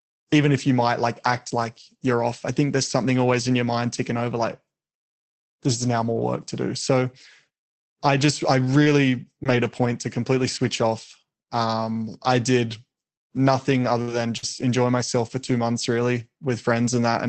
even if you might like act like you're off. I think there's something always in your mind ticking over like, this is now more work to do. So I just, I really made a point to completely switch off. Um, I did nothing other than just enjoy myself for two months, really, with friends and that.